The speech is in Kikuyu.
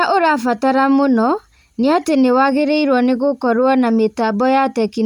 ũrabatara mũno nĩ atĩ nĩ wagĩrĩĩrwo nĩ gũkorwo na mĩtambo ya